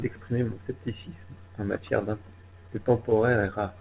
d’exprimer mon scepticisme, en matière d’impôt, le temporaire est rare.